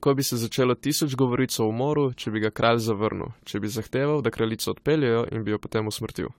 kako bi se začelo tisoč govoric o umoru, če bi ga kralj zavrnil, če bi zahteval, da kraljico odpeljejo, in bi jo potem usmrtil.